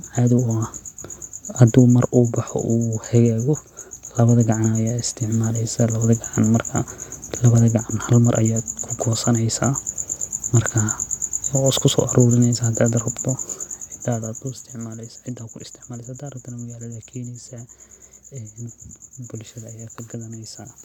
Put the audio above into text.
hadi mar uu boxo oo uu hagago labada gacmo ayad isticmaleysa labada gacmo marka hal mar ayad isku gosaneysa marka wad iskuso arurineysa hadad rabto cidada ku isticmaleysa hadad rabtana magalada ayad keneysa bulshada ayad ka gadaneysa.